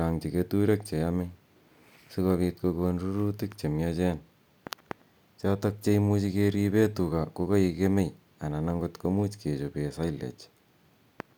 kerong'chi keturek cheyomei sikopit kokon rurutik chemiachen. chotok chekemuchi keripe tuga kokaek kemei anan angot kemuch kechibe sillage.